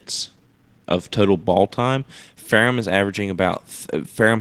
minutes of total ball time. Farum is averaging about th-